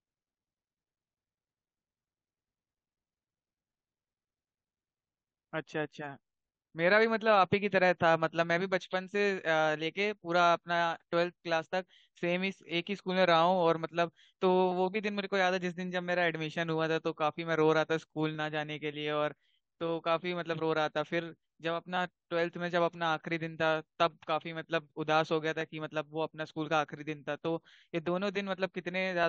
अच्छा अच्छा मेरा भी मतलब आप ही की तरह था मतलब मैं भी बचपन से अ, लेके पूरा अपना ट्वेल्थ क्लास तक सेम ही एक ही स्कूल में रहा हूँ और मतलब तो वो भी दिन मेरे को याद है जिस दिन जब मेरा एडमिशन हुआ था तो काफी मैं रो रहा था स्कूल ना जाने के लिए और तो काफी मतलब रो रहा था फिर जब अपना ट्वेल्थ में जब अपना आखिरी दिन था तब काफी मतलब उदास हो गया था कि मतलब वो अपना स्कूल का आखिरी दिन था तो ये दोनों दिन मतलब कितने